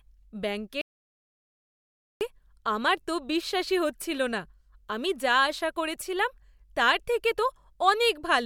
ব্যাঙ্কের আমার তো বিশ্বাসই হচ্ছিল না! আমি যা আশা করেছিলাম তার থেকে তো অনেক ভালো!